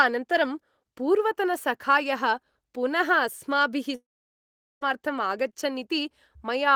अनन्तरं पूर्वतनसखायः पुनः अस्माभिः व्यायामार्थं आगच्छन् इति मया